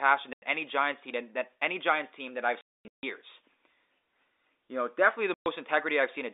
passion any Giants team that any Giants team that I've seen in years. You know, definitely the most integrity I've seen a